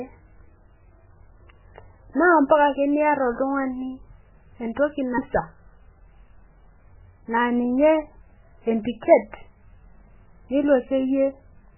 na ambaka ake niata oltungani entoki na ninye entiket nilotie